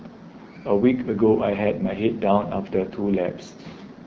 a week ago I had my head down after two laps